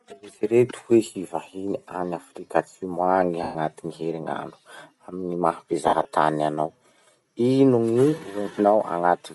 Eritsereto heo hivahiny any afrika atsimo agny iha agnatin'ny herinandro amy gny maha mpizaha tany anao. Ino gny hoentinao agnaty